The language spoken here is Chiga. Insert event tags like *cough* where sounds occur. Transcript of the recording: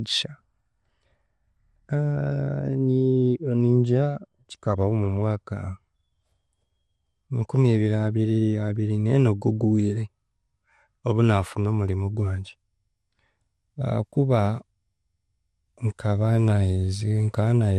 omugisha *hesitation* ni- ningira kikabaho omu mwaka enkumibiri abiri abirineena ogu oguhwire obunafuna omurimo gwangye ahaakuba nkaba naaheza nkaba naaheza